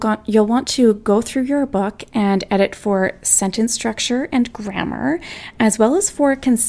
go- you'll want to go through your book and edit for sentence structure and grammar, as well as for